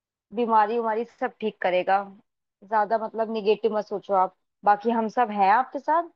बीमारी उमारी सब ठीक करेगा ज्यादा मतलब निगेटिव मत सोचो आप बाकी हम सब हैं आपके साथ